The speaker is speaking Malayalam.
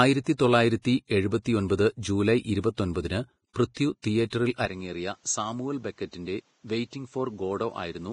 ആയിരത്തി തൊള്ളായിരത്തി എഴുപത്തിഒമ്പത് ജൂലൈ ഇരുപത്തൊമ്പതിന് പൃഥ്വി തിയേറ്ററിൽ അരങ്ങേറിയ സാമുവൽ ബെക്കറ്റിൻ്റെ വെയ്റ്റിംഗ് ഫോർ ഗോഡോ ആയിരുന്നു